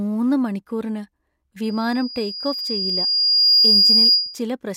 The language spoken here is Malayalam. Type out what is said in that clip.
മൂന്ന് മണിക്കൂറിനു വിമാനം ടേക്ക് ഓഫ് ചെയ്യില്ല. എഞ്ചിനിൽ ചില